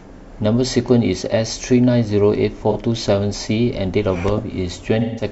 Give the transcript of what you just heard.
Number sequence IS S three nine Zero eight four two seven C and Date of birth IS twenty